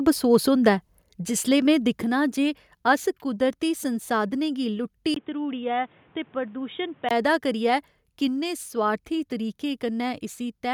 बसोस होंदा ऐ जिसलै में दिक्खनां जे अस कुदरती संसाधनें गी लुट्टी धरूड़ियै ते प्रदूशन पैदा करियै किन्ने सोआर्थी तरीके कन्नै इस्सी